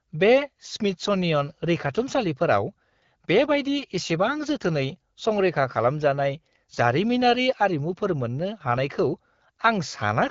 बे स्मिथस'नियन रैखाथुमसालिफोराव बेबायदि इसेबां जोथोनै संरैखा खालामजानाय जारिमिनारि आरिमुफोर मोन्नो हानायखौ आं सानाखैमोन।